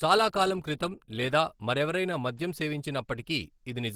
చాలా కాలం క్రితం లేదా మరెవరైనా మద్యం సేవించినప్పటికీ ఇది నిజం.